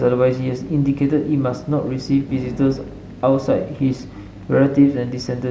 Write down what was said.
otherwise he is indicated it must not receive visitors outside his relative and descendants